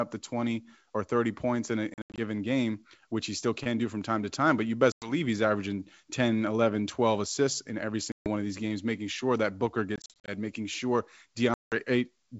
up the 20 or 30 points in a, in a given game, which he still can do from time to time, but you best believe he's averaging 10, 11, 12 assists in every single one of these games, making sure that Booker gets fed, making sure DeAndre